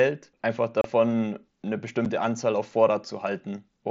einfach davon eine bestimmte Anzahl auf Vorrat zu halten.